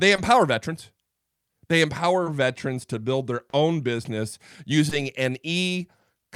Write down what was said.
they empower veterans. They empower veterans to build their own business using an e